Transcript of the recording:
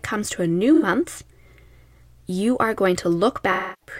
comes to a new month, you are going to look back